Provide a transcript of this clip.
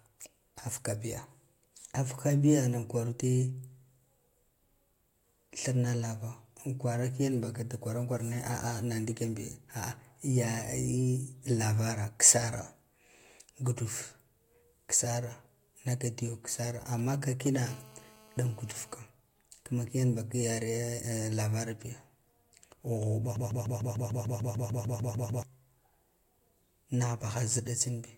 afkabiya adkabiyana kwarude thirna lava in kwara kigan baka kwaran kwara ne a na ndiken biga a'a ya yi lavara kissara nagadiyo kissa amma kakira guduf kissara nagadiyo kissa amma kakira dan guduf ka kima ba ki yare lavar biyo ghughuɓa, nahbah a ziɗa tsin bi